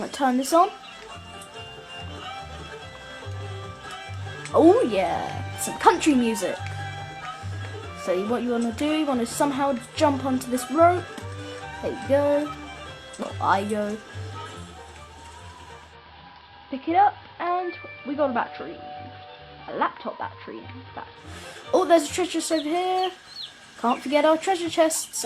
going to turn this on. Oh yeah, some country music. So what you want to do, you want to somehow jump onto this rope. There you go. Well, I go. Pick it up, and we got a battery. A laptop battery, in fact. Oh, there's a treasure chest over here. Can't forget our treasure chests.